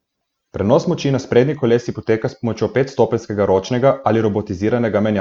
Prenos moči na sprednji kolesi poteka s pomočjo petstopenjskega ročnega ali robotiziranega